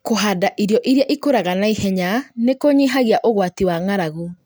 Kũhanda irio irĩa ikũraga naihenya nĩkũnyihagia ũgwati wa ng'arang'u